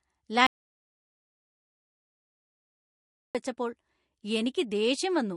വച്ചപ്പോൾ എനിക്ക് ദേഷ്യം വന്നു.